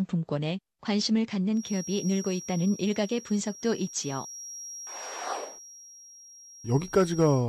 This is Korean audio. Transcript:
상품권에 관심을 갖는 기업이 늘고 있다는 일각의 분석도 있지요. 여기까지가